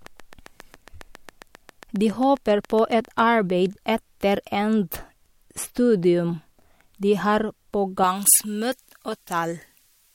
De håper på et arbeid etter endt studium, de har pågangsmot og tæl.